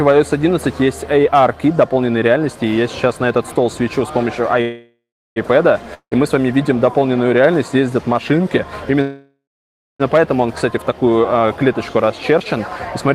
в iOS 11 есть AR-кит дополненной реальности, и я сейчас на этот стол свечу с помощью iPad, мы с вами видим дополненную реальность, ездят машинки. Именно поэтому он, кстати, в такую э, клеточку расчерчен. Посмотрите,